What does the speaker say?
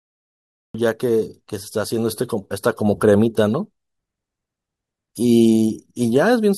ya que, que se está haciendo este, com- esta como cremita, ¿no? Y, y ya es bien.